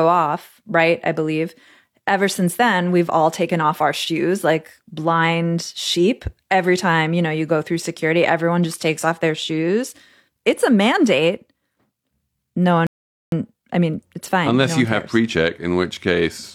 off, right? I believe. Ever since then, we've all taken off our shoes like blind sheep. Every time, you know, you go through security, everyone just takes off their shoes. It's a mandate. No one, I mean, it's fine. Unless no you have pre check, in which case